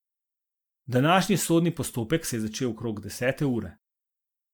Današnji sodni postopek se je začel okrog desete ure.